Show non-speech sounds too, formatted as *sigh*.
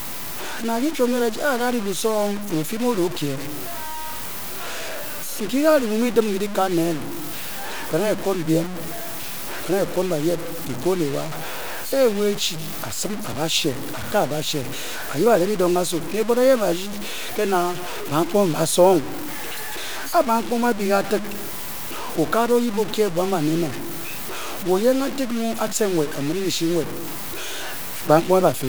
Ne a-ri chwom a ada-ri busong, onet ofi mu oda o ekyenkyi ke a-ri byimu byi-dim ke dyikun neen kyi-de ng ehwon ewa a ewe e-chi a-sim a-dashee, a-ka, a-dashe, a-yip byidong kasu ba-ryi ne bvan eyon A *unintelligible* o ka kara o-yip o-kye bwan emen wo mu ake n wet a-wera